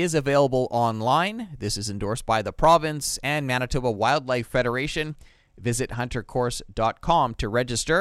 is available online. This is endorsed by the province and Manitoba Wildlife Federation. Visit huntercourse.com to register.